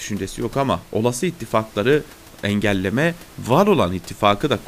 düşüncesi yok ama olası ittifakları engelleme, var olan ittifakı da